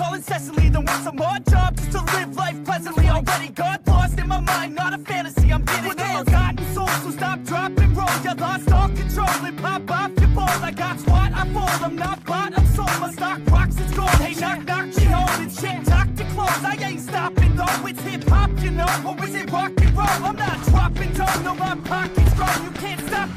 call incessantly than want some odd job just to live life pleasantly. Already got lost in my mind, not a fantasy. I'm getting With it. a forgotten soul, so stop, dropping roll. You lost all control and pop off your ball. I got SWAT, I fall. I'm not bought, I'm sold. My stock rocks, it's gold. Hey, knock, knock, she holding shit. to close, I ain't stopping though. It's hip hop, you know, or is it rock and roll? I'm not.